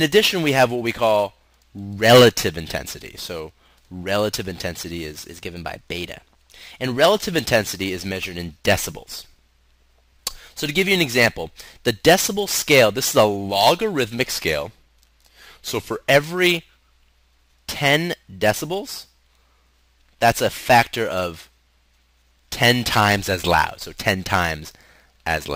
addition, we have what we call relative intensity. So relative intensity is, is given by beta. And relative intensity is measured in decibels. So to give you an example, the decibel scale, this is a logarithmic scale. So for every 10 decibels, that's a factor of 10 times as loud. So 10 times as